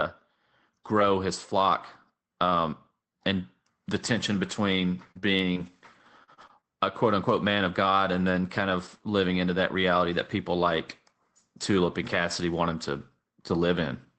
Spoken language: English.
to grow his flock, um, and the tension between being a quote unquote man of God and then kind of living into that reality that people like Tulip and Cassidy want him to to live in.